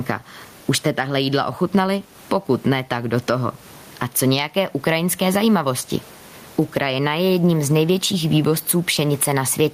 Už jste tahle jídla ochutnali? Pokud ne, tak do toho. A co nějaké ukrajinské zajímavosti? Ukrajina je jedním z největších vývozců pšenice na světě.